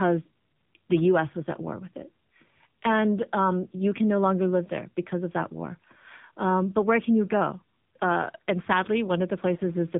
because the US was at war with it. And um, you can no longer live there because of that war. Um, but where can you go? Uh, and sadly, one of the places is the,